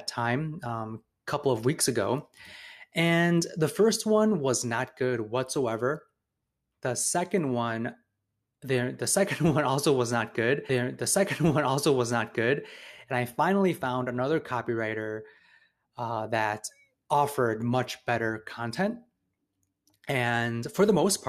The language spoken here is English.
time, a um, couple of weeks ago. And the first one was not good whatsoever. The second one, the, the second one also was not good. And I finally found another copywriter uh, that offered much better content. And for the most